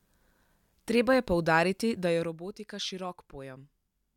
Treba je poudariti, da je robotika širok pojem.